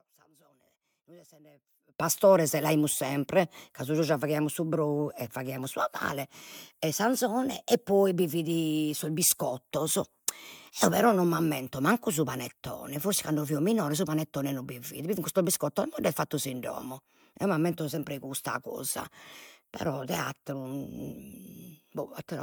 s'anzone, nois essende pastores l'aimus sempre ca su giogia faghiamus su brou, e faghiamus su 'odale, e s'anzone, e poi bi fit sos biscottos eo però non m'ammento mancu su panettone, forsis cando fio minore su panettone non bi fit, bi fin custos biscottos moddes fattos in domo, eo m'ammento sempre custa cosa, però de atteru atteru